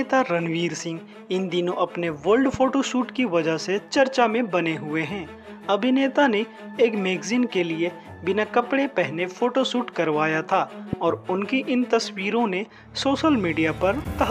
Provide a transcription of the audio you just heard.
रणवीर सिंह इन दिनों अपने world photoshoot की वजह से चर्चा में बने हुए हैं अभिनेता ने एक मैगजीन के लिए बिना कपड़े पहने फोटोशूट करवाया था और उनकी इन तस्वीरों ने सोशल मीडिया पर